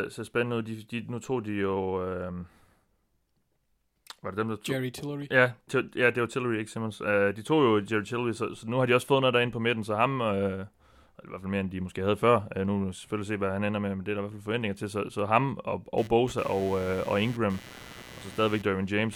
ser spændende ud. De, de, nu tog de jo... Øh, var det dem, der tog? Jerry Tillery. Ja, t- ja det var Tillery, ikke Simmons. Uh, de tog jo Jerry Tillery, så, så nu har de også fået noget derinde på midten, så ham... Øh, i hvert fald mere, end de måske havde før. Uh, nu vil vi selvfølgelig se, hvad han ender med, men det er der i hvert fald forventninger til. Så, så ham og, og Bosa og, øh, og Ingram, og så stadigvæk Derwin James,